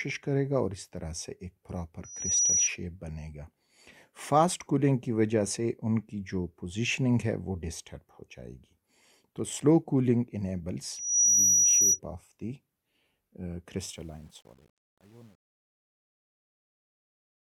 کوشش کرے گا اور اس طرح سے ایک پراپر کرسٹل شیپ بنے گا فاسٹ کولنگ کی وجہ سے ان کی جو پوزیشننگ ہے وہ ڈسٹرب ہو جائے گی تو slow cooling enables the shape of the crystalline solid ionic solid especially effect